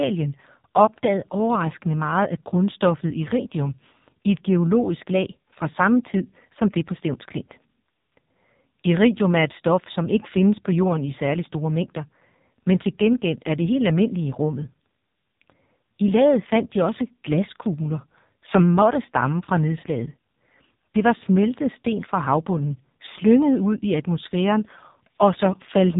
Italien opdagede overraskende meget af grundstoffet iridium i et geologisk lag fra samme tid som det på Stevns Klint. Iridium er et stof, som ikke findes på jorden i særlig store mængder, men til gengæld er det helt almindeligt i rummet. I laget fandt de også glaskugler, som måtte stamme fra nedslaget. Det var smeltet sten fra havbunden, slynget ud i atmosfæren og så faldt